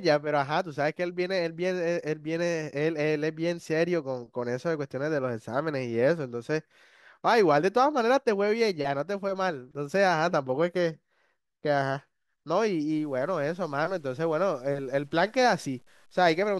ya, pero ajá, tú sabes que él viene, él viene, él, él viene, él, él es bien serio con, con eso de cuestiones de los exámenes y eso. Entonces. Ah, igual, de todas maneras te fue bien, ya no te fue mal. Entonces, ajá, tampoco es que, que ajá. No, y, y bueno, eso, mano. Entonces, bueno, el, el plan queda así. O sea, hay que